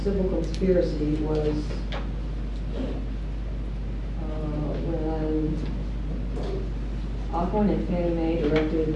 civil conspiracy was Ocwen and Fannie Mae directed